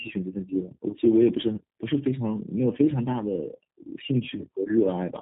起选计算机了。我所以，我也不是很不是非常没有非常大的兴趣和热爱吧。